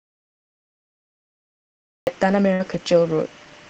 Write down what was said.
at Tanah Merah Kechil Road